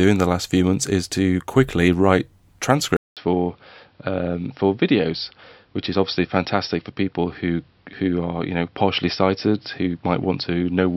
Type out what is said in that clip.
do in the last few months is to quickly write transcripts for um, for videos, which is obviously fantastic for people who who are you know partially sighted who might want to know